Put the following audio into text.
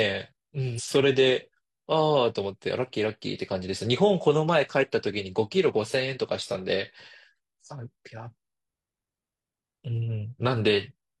ね。うんそれで、ああ、と思って、ラッキーラッキーって感じです。日本この前帰った時に5キロ5000円とかしたんで、あやうん。なんで、